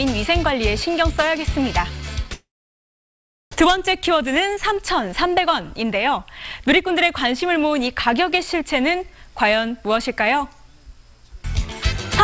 위생 관리에 신경 써야겠습니다. 두 번째 키워드는 3,300원인데요. 누리꾼들의 관심을 모은 이 가격의 실체는 과연 무엇일까요?